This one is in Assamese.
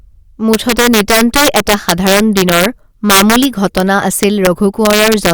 মুঠতে নিতান্তই এটা সাধাৰণ দিনৰ মামুলি ঘটনা আছিল ৰঘু কোঁৱৰৰ